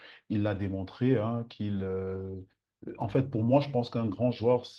Il l'a démontré, hein, qu'il, euh, en fait, pour moi, je pense qu'un grand joueur,